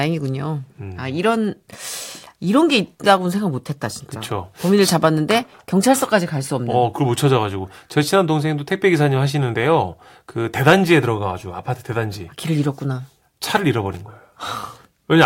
다행이군요. 음. 아, 이런 이런 게 있다고는 생각 못했다 진짜. 그쵸. 범인을 잡았는데 경찰서까지 갈 수 없는. 어, 그걸 못 찾아가지고 저 친한 동생도 택배 기사님 하시는데요. 그 대단지에 들어가가지고 아파트 대단지 길을 잃었구나. 차를 잃어버린 거예요. 왜냐